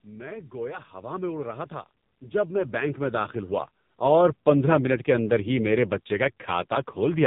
میں گویا ہوا میں اڑ رہا تھا جب میں بینک میں داخل ہوا اور پندرہ منٹ کے اندر ہی میرے بچے کا کھاتہ کھول دیا